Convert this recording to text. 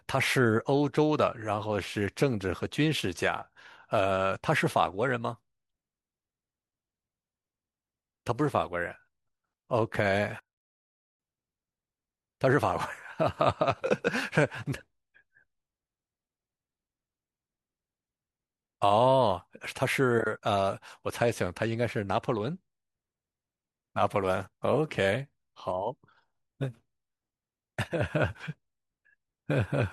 他是欧洲的，然后是政治和军事家。呃，他是法国人吗？他不是法国人。OK，他是法国人。是哦，他是呃，我猜想他应该是拿破仑。拿破仑。OK，好，